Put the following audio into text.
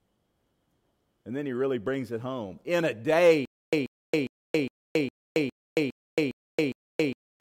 and then he really brings it home in a day,